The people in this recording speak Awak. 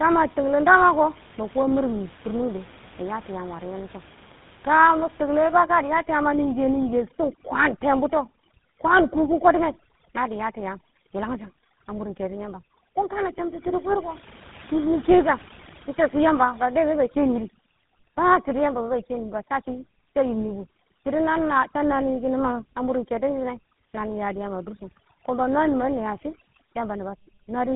kə tenglem daba kɪɪn ba mrmɪn mxr nunghe nɪ yatɔ yaam warɪ ya sho kə tenghlebu dɪ yatɔ yaam kʊ nɪ yikx nɪ yikx tishɪn kwaaan tɛɛn butɔ kwaan kughon kɪɪndume nadɪ yata yaan yilangssd a mʊr kɛton yamba kɔn kɪɪn nɪ yotɪn d shɪds bwɪɪnir kɪɪn kɪnɪ kɛ kx iɪng tesh yamba ba be ba kɛn dɪ bo shɪds yamba be ba kɛnɪdɪ ba sa shɪ sa fankuwɪ nɪbu shɪds sa nɪ nɪ mang a mʊr kɛtomshɪne nanɪ yads yaam a dʊrshɪn ba nwa nɪma